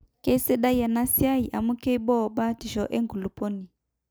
keisidai ena siai amu keibooo batisho enkulupuoni